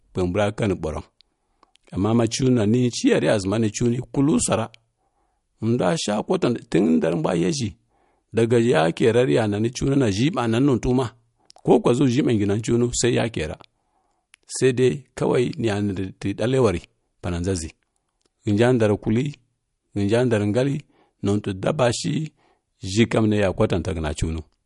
amma ma cunə na nə ciya rə ya ʒəma ni kulləghə swara ndwa sha tənda rə mbwa ya ʒhi daga yakə ra rəya nanə cunə na ʒhi ma nanə nonto ma ko kwa ʒoo ʒhi ma gi nanə cuno sai yakəra sai dai nə ya nəghə ta ɗaləwary nə ya nə pana ndʒaʒə hənja ndarə kullə, hənja darəm ngallə nontə dabo shi ʒhi kam nə ga kwatanta həna cuno